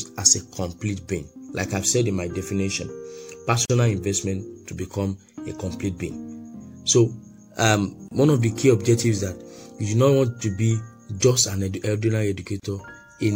as a complete being. Like I've said in my definition, personal investment to become a complete being. So, um, one of the key objectives that you do not want to be just an ed- ordinary educator in